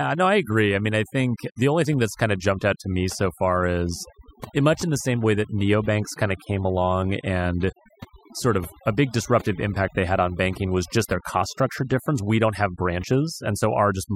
no, I agree. I mean, I think the only thing that's kind of jumped out to me so far is in much in the same way that neobanks kind of came along and sort of a big disruptive impact they had on banking was just their cost structure difference. We don't have branches, and so our just